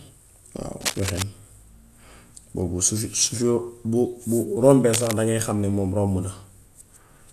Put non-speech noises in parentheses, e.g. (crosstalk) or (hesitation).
waaw wexeñ boobu bu (hesitation) siisoo, bu bu rombee sax nga xam ne moom romb na.